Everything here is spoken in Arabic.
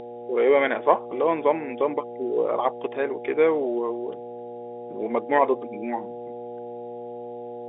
قريبه منها صح اللي هو نظام نظام برضه العاب قتال وكده ومجموعه ضد مجموعه